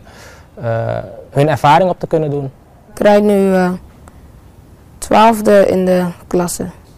hun ervaring op te kunnen doen. Ik rijd nu twaalfde in de klasse